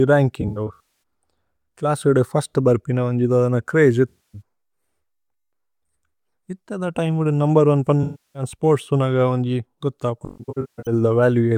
രന്കിന്ഗൌ। Class ഇദ്ദി first ബര്പിന വന്ജി ഇദ്ദോദന ച്രജേ। ഇത്ഥദ തിമേ ഓദി നുമ്ബേര് ഓനേ പന്നഗ। ജന് സ്പോര്ത്സ് തുനഗ വന്ജി ഗോത്ഥ അപുന് ഗോല്ദ്। മേദല്ദ വലുഏ